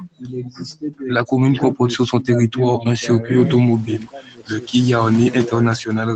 La commune comporte sur son territoire un circuit automobile, le Killarney International